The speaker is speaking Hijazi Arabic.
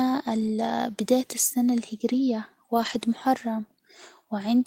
ال بداية السنة الهجرية واحد محرم، وعندنا